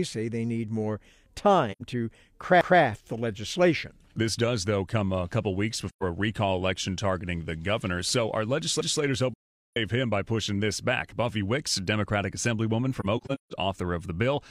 say they need more time to craft the legislation. This does, though, come a couple weeks before a recall election targeting the governor. So are legislators hoping save him by pushing this back? Buffy Wicks, Democratic Assemblywoman from Oakland, author of the bill,